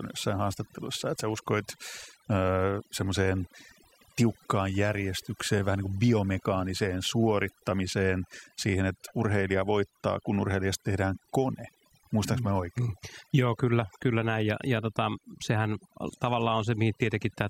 jossain haastattelussa, että sä uskoit öö, semmoiseen tiukkaan järjestykseen, vähän niin kuin biomekaaniseen suorittamiseen, siihen, että urheilija voittaa, kun urheilijasta tehdään kone. Muistaanko mä oikein? Mm. Joo, kyllä, kyllä näin. Ja, ja tota, sehän tavallaan on se, mihin tietenkin tämä